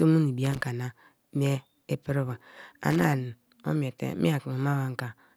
isomuna na ibianga na mie i pri ba ani ani, o miete, me a kunoma-anga,